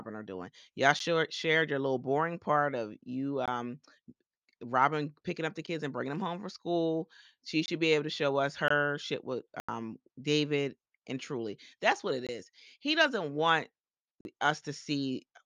Robyn are doing. Y'all sure shared your little boring part of you um Robyn picking up the kids and bringing them home from school. She should be able to show us her shit with um David and Truly. That's what it is. He doesn't want us to see